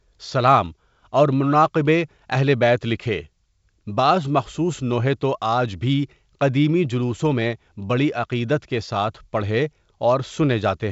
سلام اور مناقب ِ اہلبیت لکھے، بعض مخصوص نوحے تو آج بھی قدیمی جلوسوں میں بڑی عقیدت کے ساتھ پڑھے اور سنُے جاتے